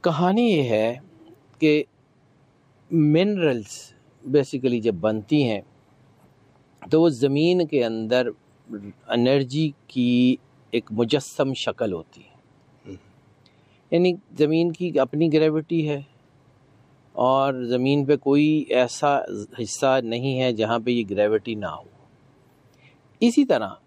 کہانی یہ ہے کہ منرلز بیسیکلی جب بنتی ہیں تو وہ زمین کے اندر انرجی کی ایک مجسم شکل ہوتی ہے یعنی زمین کی اپنی گریوٹی ہے اور زمین پہ کوئی ایسا حصہ نہیں ہے جہاں پہ یہ گریوٹی نہ ہو اسی طرح